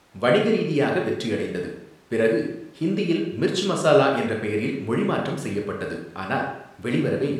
வணிக ரீதியாக வெற்றி அடைந்தது, பிறகு ஹிந்தியில் 'மிர்ச் மசாலா' என்ற பெயரில் மொழிமாற்றம் செய்யப்பட்டது ஆனால் வெளிவரவே